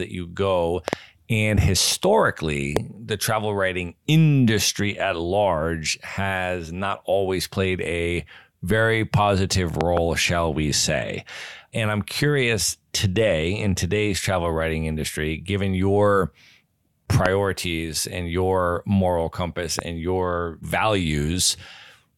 that you go. And historically, the travel writing industry at large has not always played a very positive role, shall we say. And I'm curious today, in today's travel writing industry, given your priorities and your moral compass and your values,